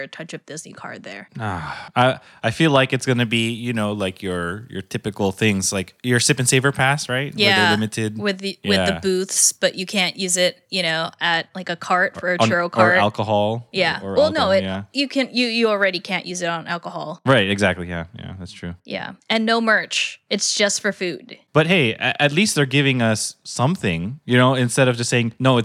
Touch of Disney card there. Ah, I I feel like it's gonna be you know like your your typical things like your sip and savor pass right? Yeah, Where limited with the yeah. with the booths, but you can't use it you know at like a cart for a on, churro cart or alcohol. Yeah. Or, or well, alcohol, no, it, yeah. you can you you already can't use it on alcohol. Right. Exactly. Yeah. Yeah. That's true. Yeah, and no merch. It's just for food. But hey, at least they're giving us something, you know, instead of just saying no, it's